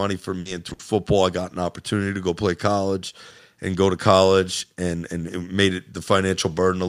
money for me, and through football, I got an opportunity to go play college, and go to college, and and it made it the financial burden a